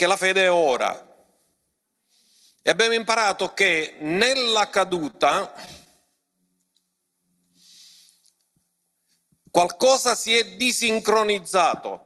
la fede è ora. E abbiamo imparato che nella caduta qualcosa si è disincronizzato.